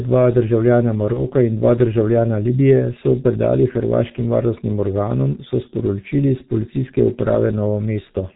dva državljana Maroka in dva državljana Libije so predali hrvaškim varnostnim organom, so sporočili s Policijske uprave Novo mesto.